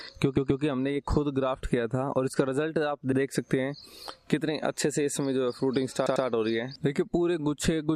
क्योंकि हमने ये खुद ग्राफ्ट किया था और इसका रिजल्ट आप देख सकते हैं कितने अच्छे से इसमें जो है फ्रूटिंग स्टार्ट हो रही है देखिए पूरे गुच्छे